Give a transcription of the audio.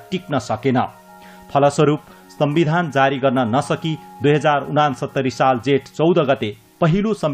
टिक्न सकेन फलस्वरूप संविधान जारी गर्न नसकी दुई हजार उनासत्तरी साल जेठ चौध गते पहिलो